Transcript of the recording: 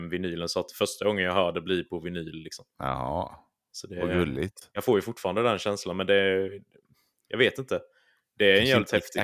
vinylen så att första gången jag hör det blir på vinyl. Liksom. Jaha, så det, vad gulligt. Jag får ju fortfarande den känslan men det, jag vet inte. Det är en jävligt häftigt.